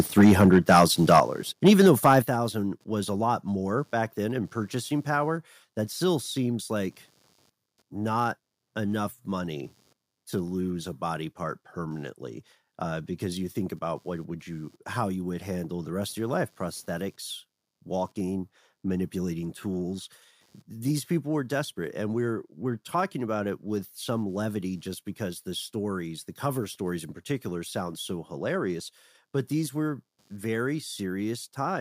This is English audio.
$300,000. And even though 5,000 was a lot more back then in purchasing power, that still seems like not enough money to lose a body part permanently. Uh, because you think about what would you how you would handle the rest of your life prosthetics walking manipulating tools these people were desperate and we're we're talking about it with some levity just because the stories the cover stories in particular sound so hilarious but these were very serious times